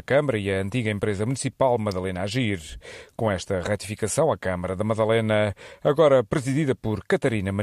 Câmara e a antiga empresa municipal Madalena Agir. Com esta ratificação, a à Câmara da Madalena, agora presidida por Catarina